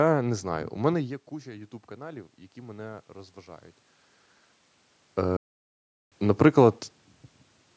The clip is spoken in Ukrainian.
я не знаю. У мене є куча ютуб-каналів, які мене розважають. Е, Наприклад,